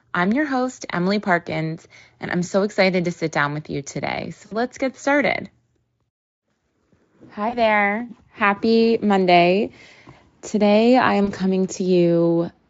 I'm your host, Emily Parkins, and I'm so excited to sit down with you today. So let's get started. Hi there, happy Monday. Today I am coming to you